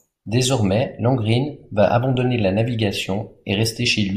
Désormais Longrine va abandonner la navigation et rester chez lui